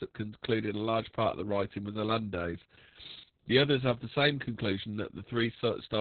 concluded a large part of the writing was Allende's. The others have the same conclusion that the three styles